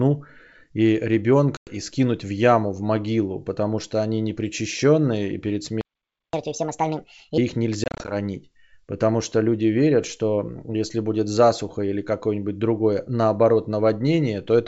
и ребенка скинуть в яму, в могилу, потому что они не причащенные и перед смертью и всем остальным, и их нельзя хоронить. Потому что люди верят, что если будет засуха или какое-нибудь другое, наоборот, наводнение, то это